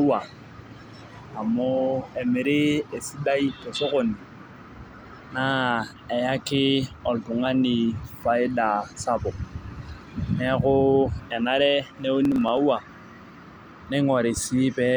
amu emiri esidai tosokoni na eyaki oltungani faida sapuk neaku enare neuni maua ningori si